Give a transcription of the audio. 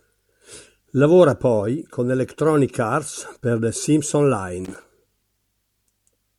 Lavora poi con Electronic Arts per "The Sims Online".